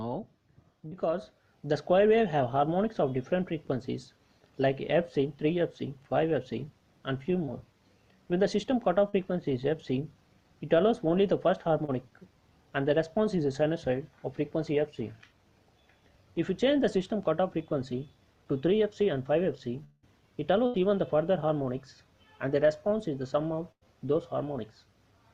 no, because the square wave have harmonics of different frequencies like fc, 3fc, 5fc and few more. When the system cutoff frequency is fc, it allows only the first harmonic and the response is a sinusoid of frequency fc. If you change the system cutoff frequency to 3fc and 5fc, it allows even the further harmonics and the response is the sum of those harmonics.